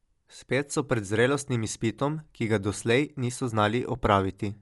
Spet so pred zrelostnim izpitom, ki ga doslej niso znali opraviti.